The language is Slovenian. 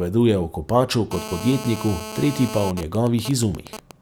pripoveduje o Kopaču kot podjetniku, tretji pa o njegovih izumih.